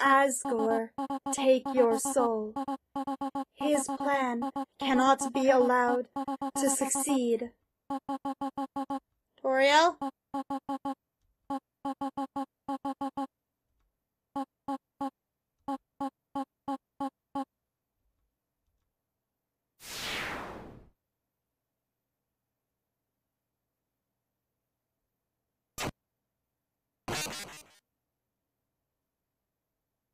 Asgore take your soul. His plan cannot be allowed to succeed. Toriel?